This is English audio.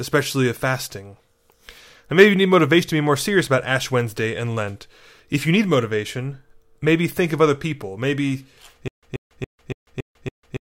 especially of fasting. And maybe you need motivation to be more serious about Ash Wednesday and Lent. If you need motivation, maybe think of other people. Maybe, you of